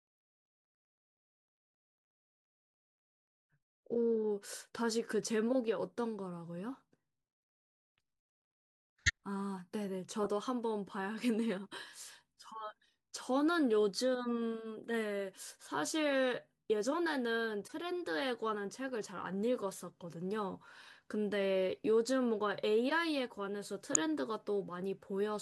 오, 다시 그 제목이 어떤 거라고요? 아, 네네. 저도 한번 봐야겠네요. 저는 요즘, 네, 사실 예전에는 트렌드에 관한 책을 잘 안 읽었었거든요. 근데 요즘 뭔가 AI에 관해서 트렌드가 또 많이 보여서